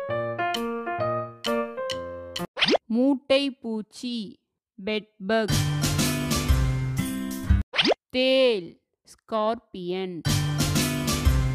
மூட்டை பூச்சி பெட்பக் தேல் ஸ்கார்பியன்